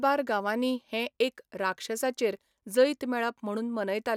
गांवांनी हें एक राक्षसाचेर जैत मेळप म्हणून मनयताले.